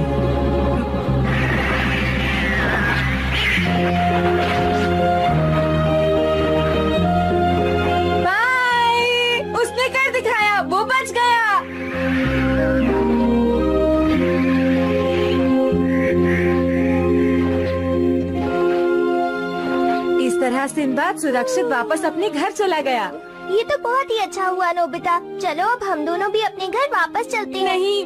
उसने कर दिखाया वो बच गया इस तरह सिंबाद सुरक्षित वापस अपने घर चला गया ये तो बहुत ही अच्छा हुआ नोबिता चलो अब हम दोनों भी अपने घर वापस चलते हैं नहीं